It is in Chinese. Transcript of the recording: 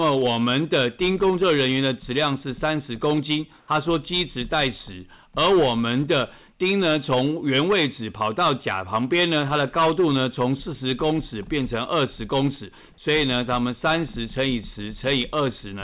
么我们的丁工作人员的质量是三十公斤，他说基值带死，而我们的。丁呢，从原位置跑到甲旁边呢，它的高度呢，从四十公尺变成二十公尺，所以呢，他们三十乘以十乘以二十呢，